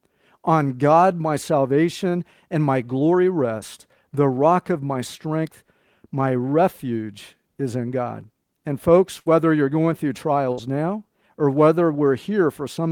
On God my salvation and my glory rest, the rock of my strength, my refuge is in God. And folks, whether you're going through trials now or whether we're here for some